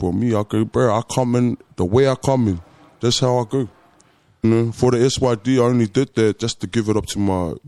But me, I go, bro, I come in the way I come in. That's how I go. know, for the SYD, I only did that just to give it up to my